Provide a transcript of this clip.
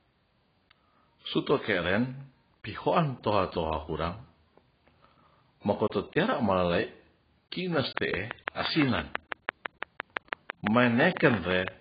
suto keren pihoan toa-toa hurang mokoto tera malai kinas te'e asinan meneken re